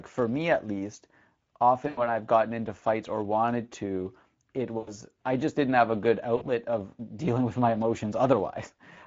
for me at least often i've gotten into fights or wanted to it was i just didn't have a good outlet of dealing with my emotions otherwise